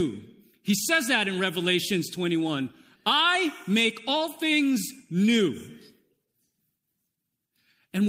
He says that in Revelations 21. I make all things new. And